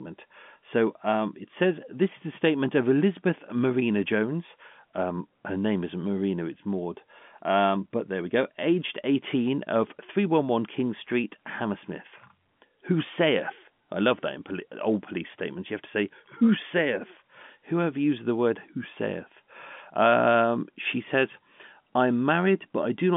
statement. So um, it says this is the statement of Elizabeth Marina Jones. Um, her name isn't Marina, it's Maud. Um, but there we go. Aged 18 of 311 King Street, Hammersmith. Who saith? I love that in poli- old police statements. You have to say, Who saith? Whoever uses the word who saith. Um, she says, I'm married, but I do